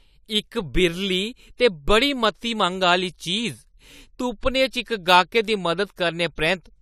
इक बिरली ते बड़ी मती मंग आह्‌ली चीज तुप्पने च इक गाह्कै दी मदद करने परैंत्त,